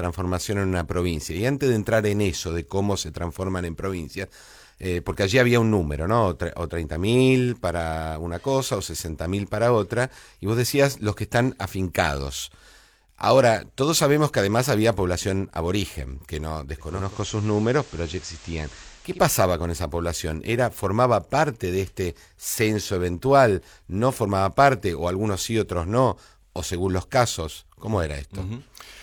transformación en una provincia. Y antes de entrar en eso, de cómo se transforman en provincias, eh, porque allí había un número, ¿no? O, o 30.000 para una cosa o 60.000 para otra, y vos decías los que están afincados. Ahora, todos sabemos que además había población aborigen, que no desconozco sus números, pero allí existían. ¿Qué pasaba con esa población? ¿Era, formaba parte de este censo eventual? ¿No formaba parte? ¿O algunos sí, otros no? ¿O según los casos? ¿Cómo era esto?